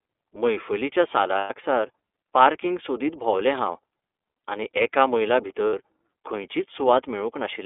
मैफलीच्या सालालागसार पार्किंग सोदीत भोंवलें हांव आनी एका मैलाभितर खंयचीच सुवात मेळूंक नाशिल्ल्यान